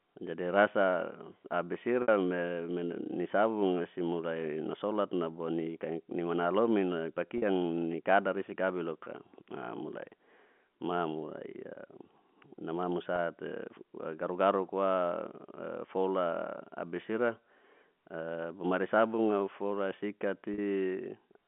Jadi rasa abis ira me me ni sabung si mulai nasolat naboni kaing nimana lomin a pakiang ni kadar risi kabik loka. a mulai ma mulai a namamu sa te fu garuk garuk wa fola abis ira a bomari sabunga fora sikat ti